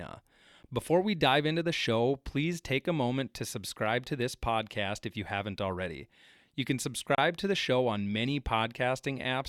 Before we dive into the show, please take a moment to subscribe to this podcast if you haven't already. You can subscribe to the show on many podcasting apps